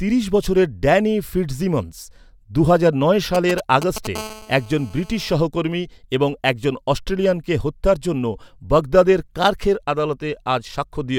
তিরিশ বছরের Danny Fitzsimons, দুহাজার নয় সালের আগস্টে একজন ব্রিটিশ সহকর্মী এবং একজন অস্ট্রেলিয়ানকে হত্যার জন্য বাগদাদের কার্খের আদালতে আজ সাক্ষ্য